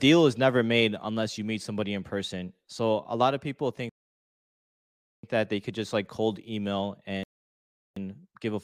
deal is never made unless you meet somebody in person. So a lot of people think that they could just like cold email and give a